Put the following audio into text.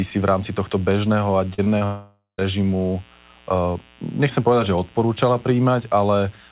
si v rámci tohto bežného a denného režimu nechcem povedať, že odporúčala príjmať, ale